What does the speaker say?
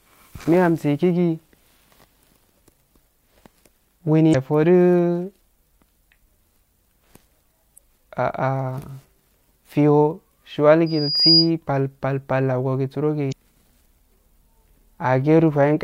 mey amggu igikiki wuni efofodu ah ah fiyo shihalgi iltgi pal pal agugi tsirogi agedu fayenqa